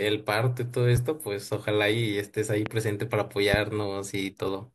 el parte todo esto, pues ojalá y estés ahí presente para apoyarnos y todo.